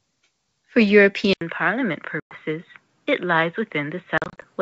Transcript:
For European Parliament purposes, it lies within the South